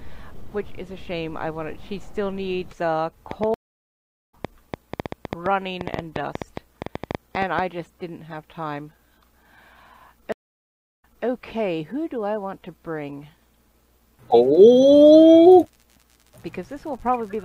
which is a shame. I wanted. She still needs uh, coal, running, and dust and I just didn't have time. Okay, who do I want to bring? Oh! Because this will probably be the